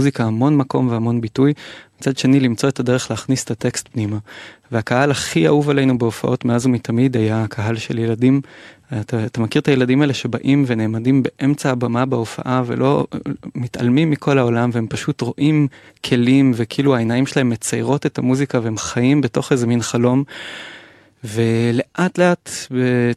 למוזיקה המון מקום והמון ביטוי, מצד שני למצוא את הדרך להכניס את הטקסט פנימה. והקהל הכי אהוב עלינו בהופעות מאז ומתמיד היה הקהל של ילדים. אתה, אתה מכיר את הילדים האלה שבאים ונעמדים באמצע הבמה בהופעה ולא מתעלמים מכל העולם והם פשוט רואים כלים וכאילו העיניים שלהם מציירות את המוזיקה והם חיים בתוך איזה מין חלום. ולאט לאט, בתהליך